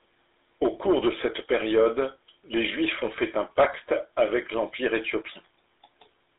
Au cours de cette période, les Juifs ont fait un pacte avec l'Empire éthiopien.